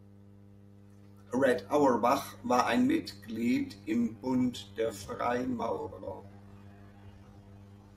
Red Auerbach war ein Mitglied im Bund der Freimaurer.